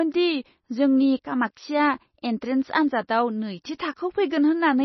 जोंनि कामाक्षीया एन्ट्रेन्स आनजादाव नैथि थाखोआव फैगोन होन्नानै?